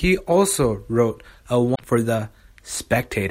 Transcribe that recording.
He also wrote a wine for "The Spectator".